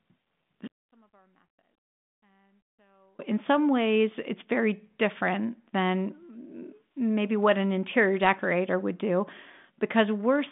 some of our methods. And so, in some ways, it's very different than maybe what an interior decorator would do because we're